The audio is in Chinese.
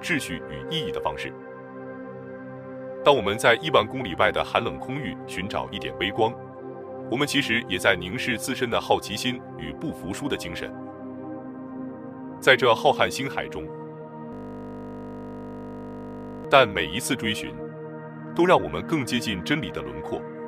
秩序与意义的方式。当我们在亿万公里外的寒冷空域寻找一点微光，我们其实也在凝视自身的好奇心与不服输的精神。在这浩瀚星海中，但每一次追寻，都让我们更接近真理的轮廓，